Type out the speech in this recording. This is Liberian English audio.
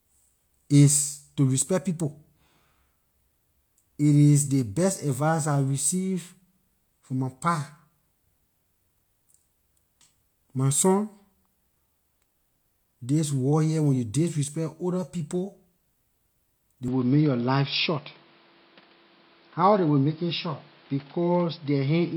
is to respect people. It is the best advice dah I received from my pa, my son, this world here when you disrespect older people they will make yor life short. How they will make it short, becor their hands